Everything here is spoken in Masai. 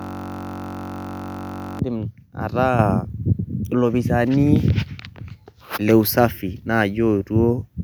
kidim ataa ilopisaani le usafi naaji oetuo